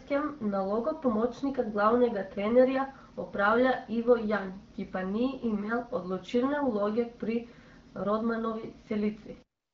nalogo pomočnika glavnega trenerja opravlja Ivo Jan, ki pa ni imel odločilne vloge pri Rodmanovi selitvi.